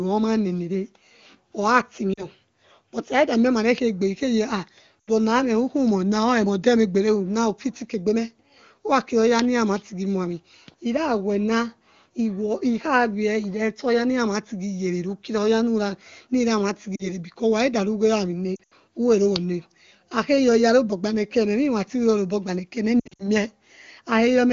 or nimanne re or orctimeo but i khakheds mie khimarekhaegbe ikheye ruoname nkamome or emeodemebere uns ufisakegebre urakiriayanirt natigi myami trawens ikhawe iresionira metighuyeres rekin or oyaniraratijiyare becarze who khatakhetutuwe anat ami ne ob ukherowane akhe your oys hobor ganeke memirstinuro robo gbaniek memiratiruyorob gbaner nenikhemie akheyome.